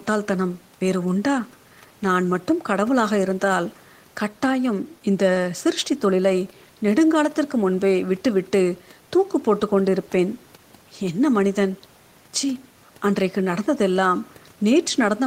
முட்டாள்தனம் வேறு உண்டா நான் மட்டும் கடவுளாக இருந்தால் கட்டாயம் இந்த சிருஷ்டி தொழிலை நெடுங்காலத்திற்கு முன்பே விட்டுவிட்டு தூக்கு போட்டு கொண்டிருப்பேன் என்ன மனிதன் சி அன்றைக்கு நடந்ததெல்லாம் நேற்று நடந்த